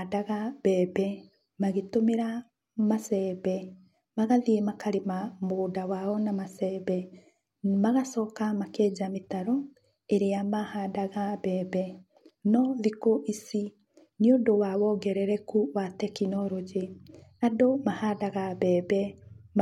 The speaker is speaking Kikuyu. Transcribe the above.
mahandaga mbembe magĩtũmĩra macembe. Magathiĩ makarĩma mũgũnda wao na macembe. Magacoka makenja mĩtaro ĩrĩa mahandaga mbembe, no thikũ ici, nĩũndũ wa wongerereku wa tekinoronjĩ, andũ mahandaga mbembe